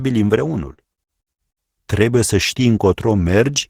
stabilim vreunul. Trebuie să știi încotro mergi